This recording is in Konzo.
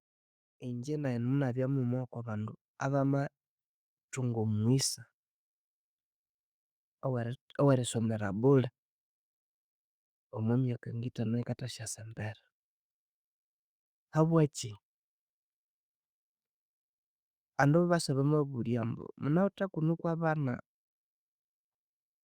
ingye naye munabya mughuma wokobandu abamathunga omughisa oweri owerisomera bulhe omwemyakangithanu eyikasa embere habwakyi abandu mubasa bamabulya ambu munawithe kunukwabana